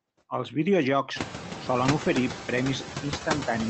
Els videojocs solen oferir premis instantanis